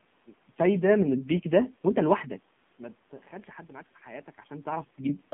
فايده من البيك ده وانت لوحدك ما تدخلش حد معاك في حياتك عشان تعرف تجيب